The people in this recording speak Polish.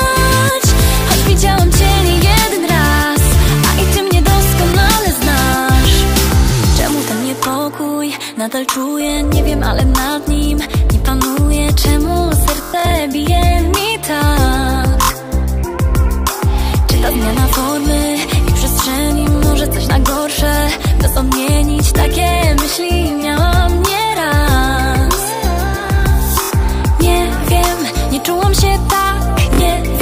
Nadal czuję, nie wiem, ale nad nim Nie panuję, czemu serce bije mi tak Czy ta zmiana formy i przestrzeni Może coś na gorsze Bez odmienić takie myśli